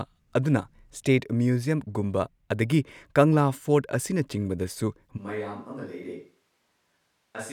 ꯑꯗꯨꯅ ꯁ꯭ꯇꯦꯠ ꯃ꯭ꯌꯨꯖꯤꯌꯝꯒꯨꯝꯕ ꯑꯗꯒꯤ ꯀꯪꯂꯥ ꯐꯣꯔꯠ ꯑꯁꯤꯒꯨꯝꯕꯁꯤꯁꯨ ꯃꯌꯥꯝ ꯑꯃ ꯂꯩꯔꯦ